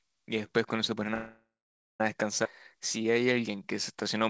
y después cuando se ponen a descansar, si hay alguien que se estacionó